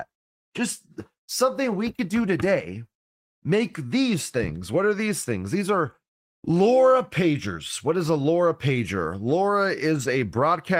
Just something we could do today. Make these things. What are these things? These are LoRa pagers. What is a LoRa pager? LoRa is a broadcast